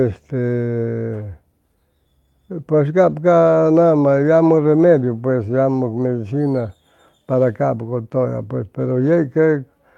este pues cap ca nama yamʉ hʉy remediu pues yamʉ medicina para capʉ cʉtʉya pero yeg tey